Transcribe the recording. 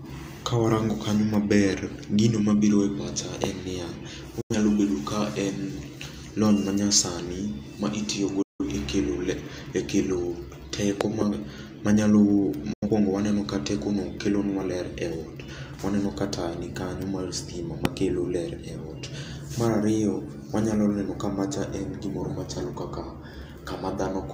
Ka warango kanyo maber, gino mabiro e pacha en ni ya, onyalo bedo ka en lony manyasani ma itiyo godo e kelo, e kelo teko manyalo, mokuongo waneno ka teko no kelo nwa ler e ot. Waneno ka taya nikanyo mar stima ma kelo ler e ot. Mar ariyo, wanyalo neno ka macha en gimoro machalo kaka kama dhano